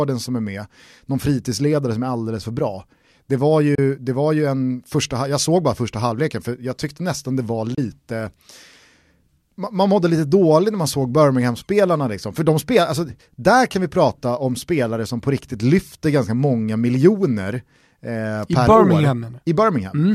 som är med, någon fritidsledare som är alldeles för bra det var ju, det var ju en första, jag såg bara första halvleken, för jag tyckte nästan det var lite, man mådde lite dåligt när man såg Birmingham-spelarna. Liksom. För de spel, alltså, där kan vi prata om spelare som på riktigt lyfter ganska många miljoner eh, I per Birmingham. år. I Birmingham. Mm.